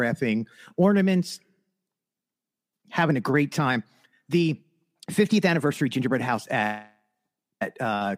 autographing ornaments, having a great time. The 50th anniversary gingerbread house at uh,